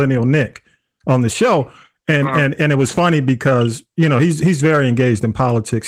Millennial Nick on the show, and uh-huh. and and it was funny because you know he's he's very engaged in politics.